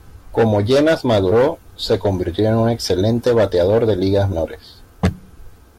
Como Llenas maduró, se convirtió en un excelente bateador de ligas menores.